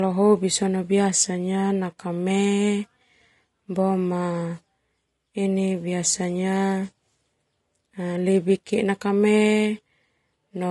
Hobi sona biasanya nakame no